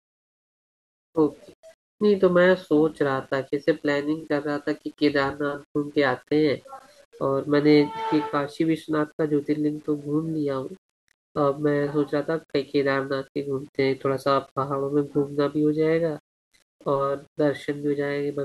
okay नहीं तो मैं सोच रहा था कि ऐसे प्लानिंग कर रहा था कि केदारनाथ घूम के आते हैं और मैंने देखिए काशी विश्वनाथ का ज्योतिर्लिंग तो घूम लिया हूँ अब मैं सोच रहा था कहीं केदारनाथ के घूमते हैं थोड़ा सा पहाड़ों में घूमना भी हो जाएगा और दर्शन भी हो जाएंगे